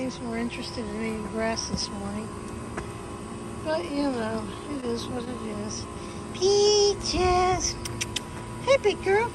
seems more interested in eating grass this morning. But you know, it is what it is. Peaches! Hey, big girl.